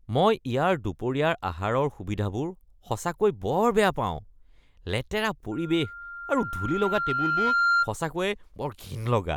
মই ইয়াৰ দুপৰীয়াৰ আহাৰৰ সুবিধাবোৰ সঁচাকৈ বৰ বেয়া পাওঁ, লেতেৰা পৰিৱেশ আৰু ধূলিলগা টেবুলবোৰ সঁচাকৈয়ে বৰ ঘিণ লগা।